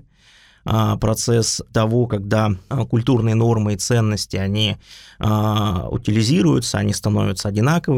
– а, процесс того, когда а, культурные нормы и ценности, они а, утилизируются, они становятся одинаковы